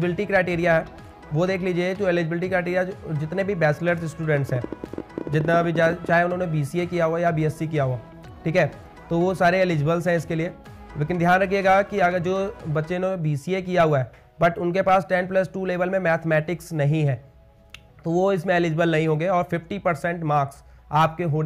eligibility criteria है वो देख लीजिए तो जो एलिजिबिलिटी क्राइटेरिया जितने भी बैचलर्स स्टूडेंट्स हैं जितना भी चाहे उन्होंने बी किया हुआ या बी किया हुआ ठीक है तो वो सारे एलिजिबल्स हैं इसके लिए लेकिन ध्यान रखिएगा कि अगर जो बच्चे ने बी किया हुआ है बट उनके पास टेन प्लस टू लेवल में मैथमेटिक्स नहीं है तो वो इसमें एलिजिबल नहीं होंगे और 50 परसेंट मार्क्स आपके होने